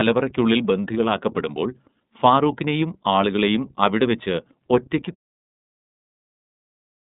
കലവറയ്ക്കുള്ളിൽ ബന്ദികളാക്കപ്പെടുമ്പോൾ, ഫാറൂഖിനെയും ആളുകളെയും അവിടെവെച്ച് ഒറ്റയ്ക്ക് കൊല്ലുകയും ഭാര്യയോടൊപ്പം